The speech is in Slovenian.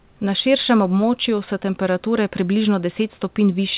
Na širšem območju so temperature približno deset stopinj višje